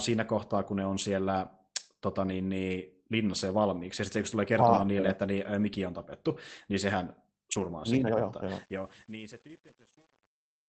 siinä kohtaa, kun ne on siellä tota, niin, niin, linnassa jo valmiiksi, ja sitten se kun tulee kertomaan ah, niille, joo. että niin, ä, Miki on tapettu, niin sehän surmaa niin, siinä. Joo, joo, joo. joo. Niin se tyyppi, kun se surmaa, niin ö,